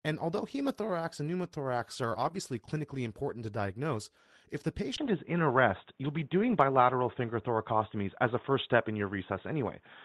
And although hemothorax and pneumothorax are obviously clinically important to diagnose, if the patient is in arrest, you'll be doing bilateral finger thoracostomies as a first step in your resus anyway. So